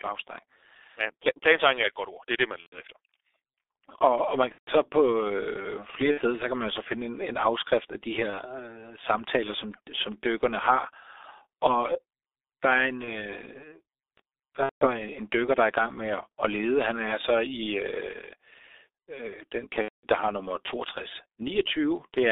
flagstang. Ja, pl- plantegning er et godt ord. Det er det, man efter. Og, og man kan så på øh, flere steder, så kan man jo så finde en, en afskrift af de her øh, samtaler, som, som dykkerne har. Og der er en øh, der en, en dykker, der er i gang med at, at lede. Han er så i øh, øh, den kahyt, der har nummer 62. 29, det er